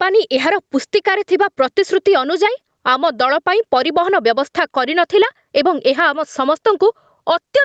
company ଏହାର ପୁସ୍ତିକାରେ ଥିବା ପ୍ରତିଶ୍ରୁତି ଅନୁଯାୟୀ ଆମ ଦଳ ପାଇଁ ପରିବହନ ବ୍ୟବସ୍ଥା କରିନଥିଲା ଏବଂ ଏହା ଆମ ସମସ୍ତଙ୍କୁ ଅତ୍ୟନ୍ତ